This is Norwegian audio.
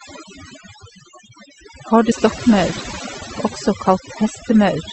Har du stokkmaur, også kalt hestemaur,